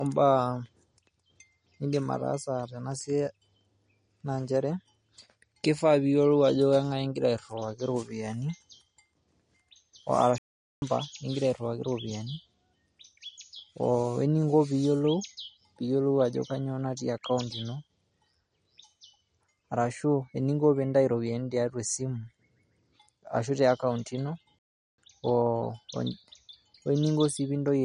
ombaa nindim ataasa tena siai .naa chere kifaa piyiolou Ajo kengae ingira airiwaki iropiyian warashu inamba ningira airiwaki iropiyian oo eninko piyiolou , piyiolou ajo kainyioo natii account ino . Arashu eniko pintayu iropiyian tiatua esimu ashu te account ino. Oo eninko sij pintoki